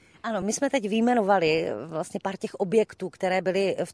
Ano, my jsme teď výjmenovali eh, vlastně pár těch objektů, které byly v